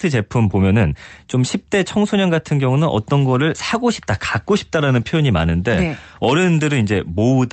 제품 보면은 좀 10대 청소년 같은 경우는 어떤 거를 사고 싶다, 갖고 싶다라는 표현이 많은데 네. 어른들은 이제 모으다,